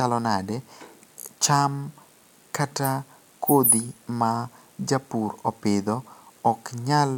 nade, cham kata kodhi ma japur opidho oknyal